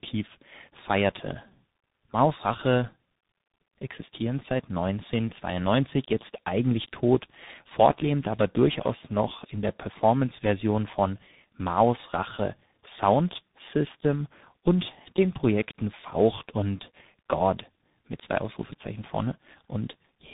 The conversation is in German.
feierte. Maus Rache existieren seit 1992, jetzt eigentlich tot, fortlebend aber durchaus noch in der Performance-Version von Maus Rache Sound System und den Projekten Faucht und God mit zwei Ausrufezeichen vorne und